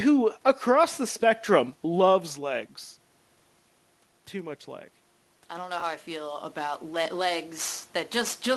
who across the spectrum loves legs, too much leg. I don't know how I feel about le- legs that just just